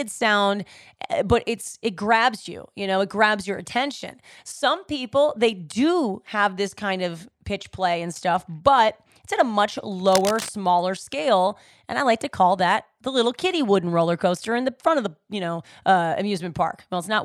sound eh, but it's it grabs you you know it grabs your attention some people they do have this kind of pitch play and stuff but at a much lower, smaller scale, and I like to call that the little kitty wooden roller coaster in the front of the you know uh, amusement park. Well, it's not